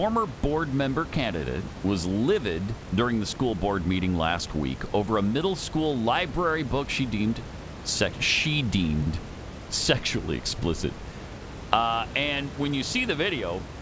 former board member candidate, was livid during the school board meeting last week over a middle school library book she deemed sec- she deemed sexually explicit. Uh, and when you see the video,